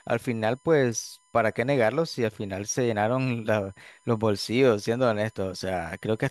al final, pues, ¿para qué negarlo si al final se llenaron la- los bolsillos, siendo honestos? O sea, creo que